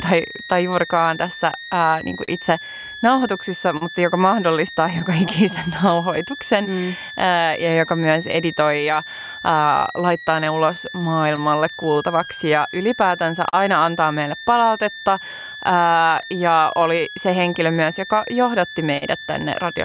tai, tai juurikaan tässä ää, niin kuin itse nauhoituksissa, mutta joka mahdollistaa joka ikisen nauhoituksen mm. ää, ja joka myös editoi ja ää, laittaa ne ulos maailmalle kuultavaksi ja ylipäätänsä aina antaa meille palautetta ää, ja oli se henkilö myös, joka johdatti meidät tänne Radio